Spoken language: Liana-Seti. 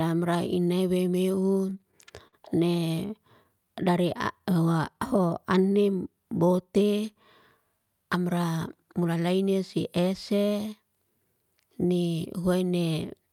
halamra inebe meun. Ne dari a aho ho anim bote. Amra mula lainese ese. Ni hoene